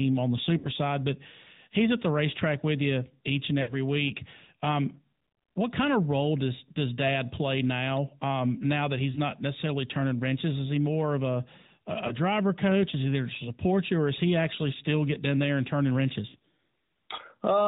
on the super side, but he's at the racetrack with you each and every week. Um, what kind of role does does Dad play now? Um, now that he's not necessarily turning wrenches, is he more of a a driver coach? Is he there to support you, or is he actually still getting in there and turning wrenches? Uh,